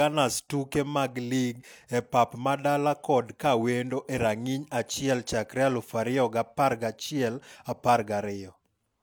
Gunners tuke mag lig e pap madala kod kawendo e rang'iny achiel chakre 2011-12.